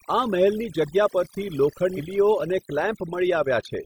આ મહેલની જગ્યા પરથી લોખંડની ખીલીઓ અને ક્લેમ્પ મળી આવ્યા છે.